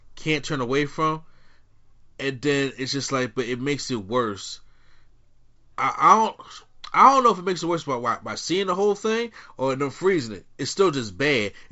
can't turn away from. And then it's just like but it makes it worse. I, I don't I don't know if it makes it worse by by seeing the whole thing or them freezing it. It's still just bad.